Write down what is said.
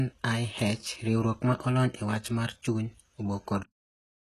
NIH: Riwruok ma olony e wach mar chuny, obo, kod